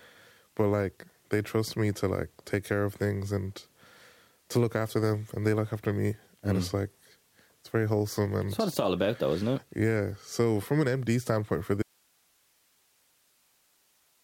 but like they trust me to like take care of things and to look after them and they look after me and mm. it's like it's very wholesome and that's what it's all about though isn't it yeah so from an md standpoint for this out